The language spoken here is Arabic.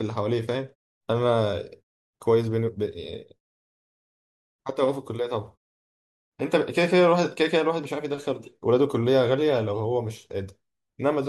اللي حواليه فاهم انا كويس بيني حتى لو في الكليه طبعا انت كده كده الواحد كده كده الواحد مش عارف يدخل ولاده كليه غاليه لو هو مش قادر انما مدرسه